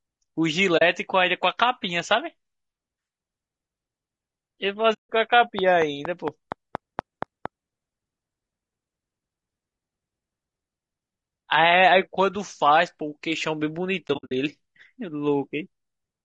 o gilete e com a, com a capinha, sabe? Ele fazendo com a capinha ainda, pô. Aí, aí quando faz, pô, o queixão bem bonitão dele. Louco, hein?